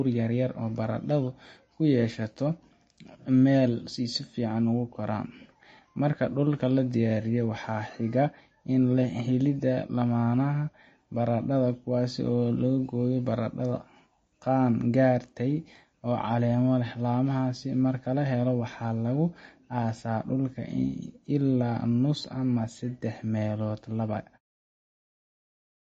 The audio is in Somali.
yar-yar si baradhadu ay u hesho meel ay si fiican ugu koraan. Marka dhulka la diyaariyo, waxa xiga waa helidda laamaha baradhada, kuwaas oo laga gooyo baradhada qaan-gaartay oo caleemo leh. Laamahaas marka la helo, waxaa lagu aasaa dhulka ilaa nus ama saddex-meelood laba, iyadoo